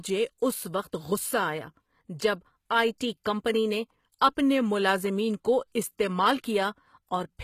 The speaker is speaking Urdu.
اس وقت غصہ آیا جب آئی ٹی کمپنی نے اپنے ملازمین کو استعمال کیا اور